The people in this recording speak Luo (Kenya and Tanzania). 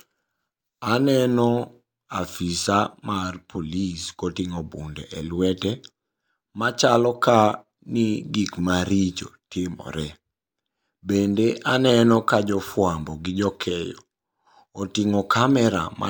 Aneno afisa mar polis koting'o bunde e lwete machalo ka ni gikma richo timore, bende aneno kajofuambo gi jokeyo oting'o kamera